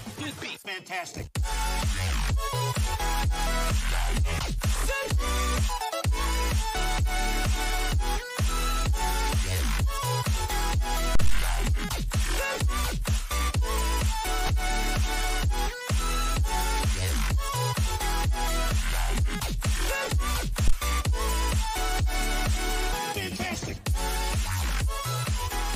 This beat's fantastic.